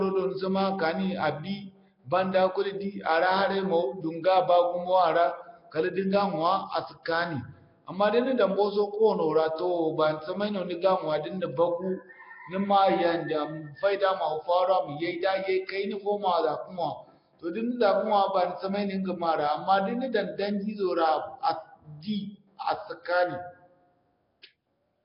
do ni si ma a kaani, a ga di banda kulu di a ra haray mo duŋga baa gumo a ra kala da ni ga ɲwaa a si kaani. Amma da ni na daŋ booso koono ra tooh bani samay no ni ga ɲwaa da ni na bagu, ni ma yandi. A ma fayda a ma haw-faaru a ma yay, da yay kayna fo ma za ka ŋwa. Da ni na za ka ŋwa baani samay no ni ga ma ra amma da ni na daŋ daŋjizo ra a si di a si kaani.